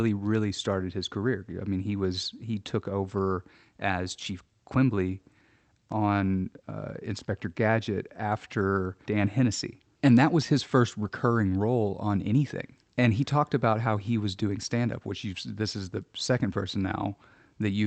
really started his career. I mean, he was he took over as Chief Quimby on uh, Inspector Gadget after Dan Hennessy, and that was his first recurring role on anything. And he talked about how he was doing stand up, which you this is the second person now that you